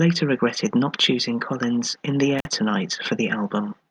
later regretted not choosing Collins' "In the Air Tonight" for the album.